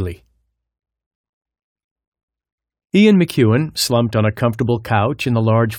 Begley. Ian McEwan, slumped on a comfortable couch in the large